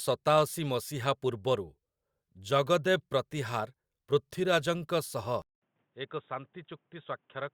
ସତାଅଶୀ ମସିହା ପୂର୍ବରୁ ଜଗଦେବ୍ ପ୍ରତିହାର୍ ପୃଥ୍ୱୀରାଜ୍‌ଙ୍କ ସହ ଏକ ଶାନ୍ତି ଚୁକ୍ତି ସ୍ୱାକ୍ଷର